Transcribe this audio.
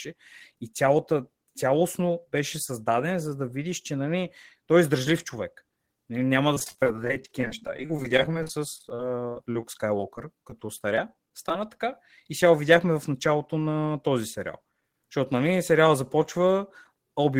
и цялата, цялостно беше създаден, за да видиш, че нали, той е издържлив човек. Нали, няма да се предаде и такива неща. И го видяхме с а, Люк Скайлокър, като старя. Стана така. И сега го видяхме в началото на този сериал. Защото нали, сериал започва